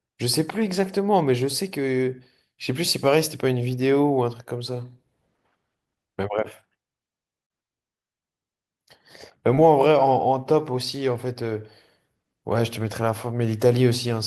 Je sais plus exactement, mais je sais que. Je sais plus si pareil, c'était pas une vidéo ou un truc comme ça. Mais bref. Mais moi, en vrai, en, en top aussi, en fait, euh, ouais, je te mettrais la forme, mais l'Italie aussi, hein,